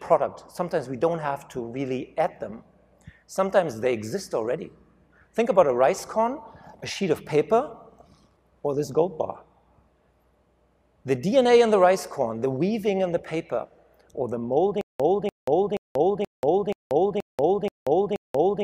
product. Sometimes we don't have to really add them. Sometimes they exist already. Think about a rice corn, a sheet of paper, or this gold bar. The DNA in the rice corn, the weaving in the paper, or the molding and